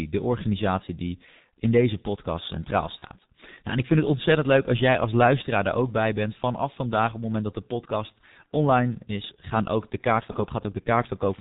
de organisatie die in deze podcast centraal staat. Nou, en ik vind het ontzettend leuk als jij als luisteraar daar ook bij bent. Vanaf vandaag, op het moment dat de podcast online is, gaan ook de kaartverkoop, gaat ook de kaartverkoop